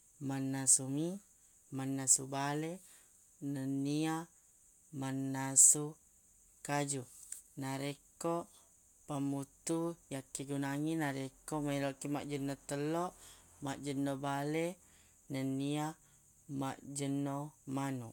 mannasu mi mannasu bale nennia mannasu kaju narekko pamuttu yakkegunangngi narekko meloq kiq majjenno tello majjenno bale nennia majjeno manuq